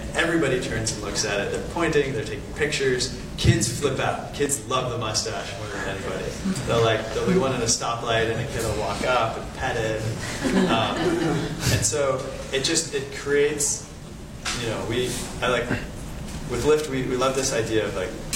everybody turns and looks at it. They're pointing, they're taking pictures. Kids flip out. Kids love the mustache more than anybody. They'll like they'll be one at a stoplight and a kid will walk up and pet it. Um, and so it just it creates, you know, we I like with Lyft we, we love this idea of like